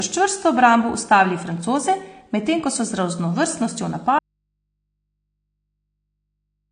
s čvrsto obrambo ustavili Francoze, medtem ko so z raznovrstnostjo v napadu